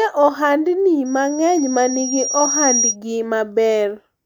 ohandni mang'eny manigi ohandgi maber